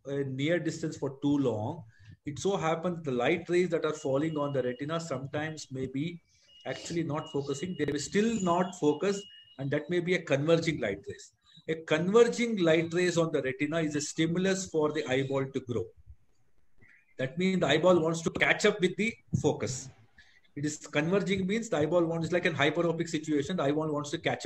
a near distance for too long it so happens the light rays that are falling on the retina sometimes may be actually not focusing they may still not focus and that may be a converging light rays a converging light rays on the retina is a stimulus for the eyeball to grow that means the eyeball wants to catch up with the focus. It is converging means the eyeball wants like an hyperopic situation, the eyeball wants to catch